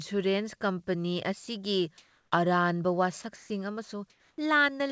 insurance company ꯑꯁꯤꯒꯤ ꯑꯔꯥꯟꯕ ꯋꯥꯁꯛꯁꯤꯡ ꯑꯃꯁꯨꯡ ꯂꯥꯟꯅ